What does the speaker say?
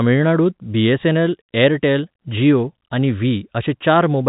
तमिळनाडूंत BSNL, Airtel, Jio, आनी Vi अशे चार मोबायल